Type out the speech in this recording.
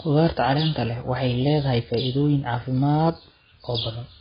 Khudaarta caleenta leh waxay leedahay faa'iidooyin caafimaad oo badan.